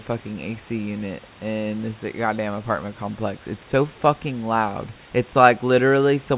fucking AC unit in this goddamn apartment complex. It's so fucking loud. It's like literally someone